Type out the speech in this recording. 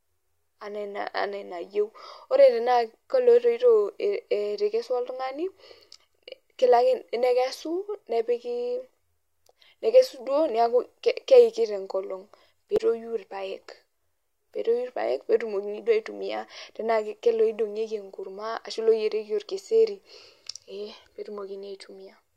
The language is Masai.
enaa enayieu. Ore tenaa kolotoito etekesua oltung'ani, kelo ake nekesu, nepiki nekesu duo neku keiki tenkolong, petoyu irpaek. Petoyu irpaek, petumokini duo aitumia tenaa keloidong'ieki enkurma, ashu loyierieki orkeseri, ee petumokini aitumia.